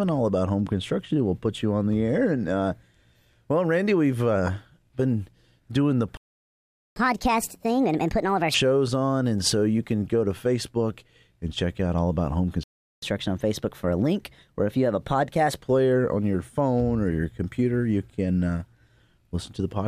all about home construction. We'll put you on the air. And, uh, well, Randy, we've uh, been doing the podcast thing and, and putting all of our shows on. And so you can go to Facebook and check out All About Home Construction on Facebook for a link. Or if you have a podcast player on your phone or your computer, you can uh, listen to the